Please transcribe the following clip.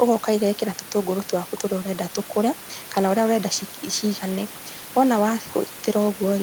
ũgoka ĩgekĩra tũtũngũrũ twaku tũrĩa ũrenda tũkũre, kana ũrĩa ũrenda ci cigane, wona wa ruta ũguo